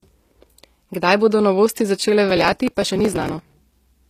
Kdaj bodo novosti začele veljati, pa še ni znano.